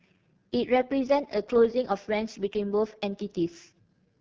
it represent a closing of ranks between both entities